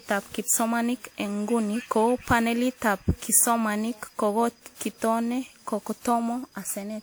kipsomanink eng nguni kou panelitab kisomanink kokokitone kotomo asenet